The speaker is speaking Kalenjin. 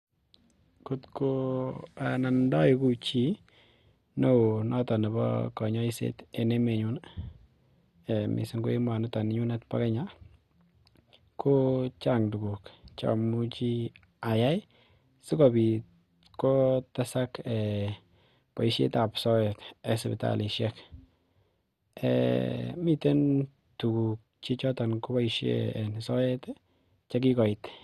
Ngotkoo, anan ndaigu chi neo noton nebo kanyoiset en emenyun, mising ko emoniton ninyunet bo Kenya kochang tukuk chamuchi ayai sigopit kotesak ee boisietab soet en sipitalisiek. Miten tuguk che choton koboisie en soet chechoton koboisie